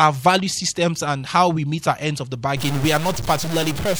our value systems and how we meet our ends of the bargain, we are not particularly perfect.